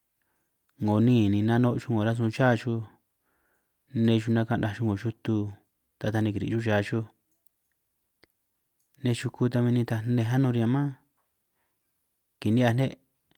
'ngo niin ni nano' xuj 'ngo rasun chá xuj, nne xuj naka'naj chuj 'ngo yutu taj ta ni kiri' xuj chaj xuj, nej xuku ta min nitaj nnej anún riñan mánj, kini'hiaj ne'